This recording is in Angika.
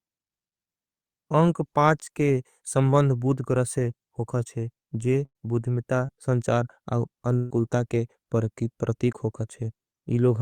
अंख पाँच के सम्बन्ध बुद्गरशे होखा शे जे बुद्धमिता संचार। और अनुकूलता के प्रतिक होखा शे इलोग